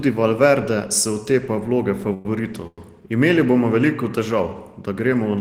Tudi Valverde se otepa vloge favoritov: "Imeli bomo veliko težav, da gremo v